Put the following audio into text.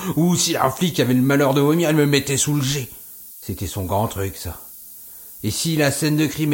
ou si un flic avait le malheur de vomir, il me mettait sous le jet. C'était son grand truc, ça. Et si la scène de crime